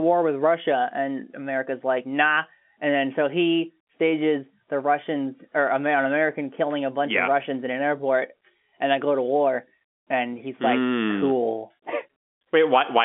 war with Russia," and America's like, "Nah." And then so he stages the Russians or an American killing a bunch yeah. of Russians in an airport, and I go to war, and he's like, mm. "Cool." Wait, why, why